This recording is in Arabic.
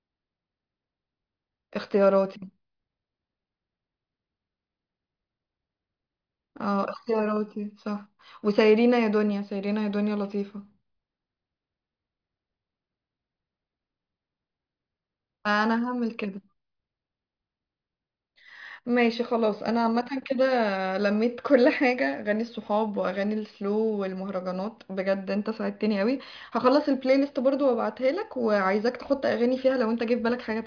اختياراتي اه اختياراتي صح وسايرينا يا دنيا سايرينا يا دنيا لطيفة انا هعمل كده ماشي خلاص انا عامة كده لميت كل حاجة اغاني الصحاب واغاني السلو والمهرجانات بجد انت ساعدتني قوي هخلص البلاي ليست برضو وابعتها لك وعايزاك تحط اغاني فيها لو انت جه في بالك حاجة